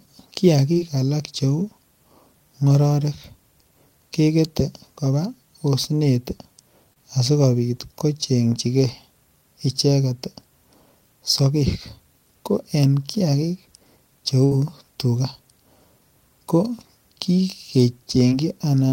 kiagik alak cheu ngororek kegete koba osnet asikobit kochengchijigei sogek ko en kiagik cheu tugaa ko